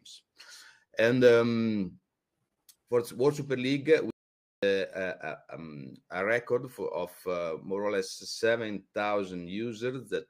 and um, for World Super League, we uh, a, um, a, record for, of uh, more or less 7,000 users that